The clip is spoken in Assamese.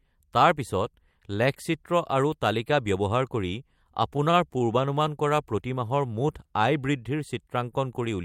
তাৰ পিছত, লেখচিত্ৰ আৰু তালিকা ব্যৱহাৰ কৰি আপোনাৰ পূৰ্বানুমান কৰা প্ৰতিমাহৰ মুঠ আয় বৃদ্ধিৰ চিত্ৰাঙ্কন কৰি